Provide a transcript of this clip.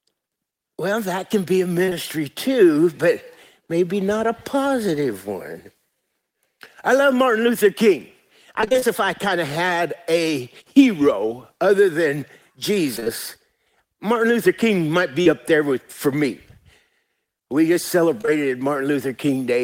Well, that can be a ministry too, but maybe not a positive one. I love Martin Luther King. I guess if I kind of had a hero other than Jesus, Martin Luther King might be up there with, for me. We just celebrated Martin Luther King Day,